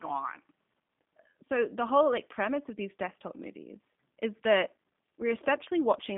gone. So the whole like premise of these desktop movies is that we're essentially watching